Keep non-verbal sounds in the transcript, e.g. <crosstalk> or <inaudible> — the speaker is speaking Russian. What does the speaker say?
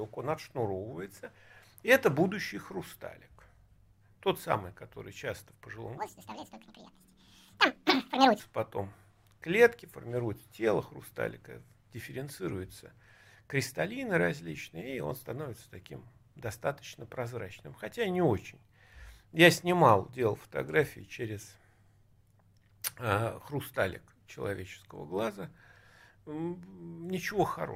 он отшнуровывается, и это будущий хрусталик. Тот самый, который часто в пожилом возрасте доставляет столько неприятностей. Там <clears throat> формируются потом клетки, формируется тело хрусталика, дифференцируется кристаллины различные, и он становится таким достаточно прозрачным, хотя не очень. Я снимал, делал фотографии через э, хрусталик человеческого глаза. Ничего хорошего.